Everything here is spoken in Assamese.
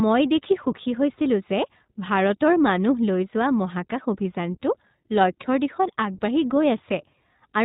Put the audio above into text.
মই দেখি সুখী হৈছিলো যে ভাৰতৰ মানুহ লৈ যোৱা মহাকাশ অভিযানটো লক্ষ্যৰ দিশত আগবাঢ়ি গৈ আছে